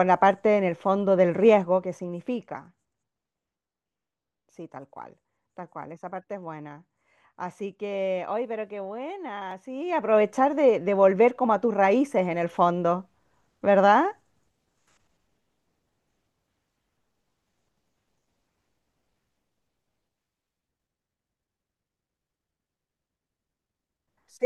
la parte en el fondo del riesgo que significa. Sí, tal cual, tal cual, esa parte es buena. Así que, hoy, pero qué buena, sí, aprovechar de, de volver como a tus raíces en el fondo, ¿verdad?